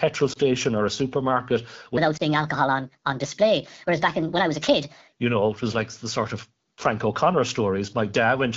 petrol station or a supermarket without seeing alcohol on on display. Whereas back in when I was a kid, you know, it was like the sort of Frank O'Connor stories. My dad went